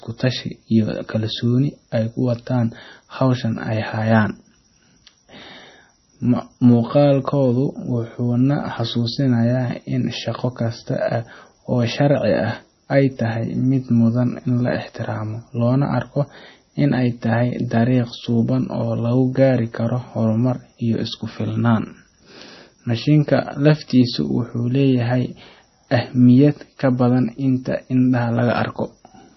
isku tashi iyo kalsooni ay uwataan howshan ay hayaan, muqalkoodu wuxuu na xasuusinaya in shaqa kista oo sharci ah ay tahay mid mudan ini la ixtiramo lona arko inay tahay taariq suuban oo lugu gaari karo horumar iyo isku filnan, mashinka naftiisu wuxuu leyahay ahmiyad kabadan inta indhaha laga arko